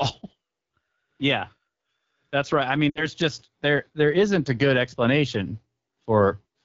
all. Yeah, that's right. I mean, there's just there there isn't a good explanation for